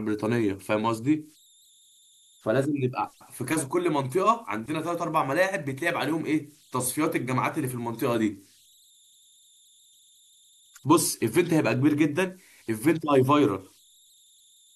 البريطانيه فاهم قصدي فلازم نبقى في كذا كل منطقه عندنا ثلاث اربع ملاعب بيتلعب عليهم ايه تصفيات الجامعات اللي في المنطقه دي بص ايفنت هيبقى كبير جدا ايفنت هاي فايرال